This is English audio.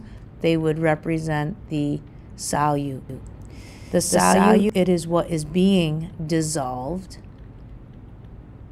they would represent the solute. The solute, it is what is being dissolved,